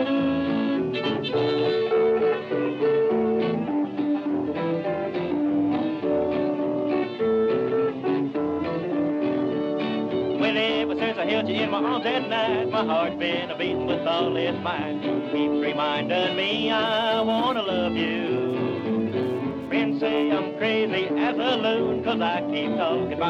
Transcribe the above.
Well, ever since I held you in my arms that night, my heart's been a-beating with all its might. Keeps reminding me I wanna love you. Friends say I'm crazy as a loon, cause I keep talking about